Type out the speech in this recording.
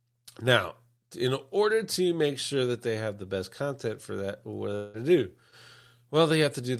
Now, in order to make sure that they have the best content for that, what do to do? Well, they have to do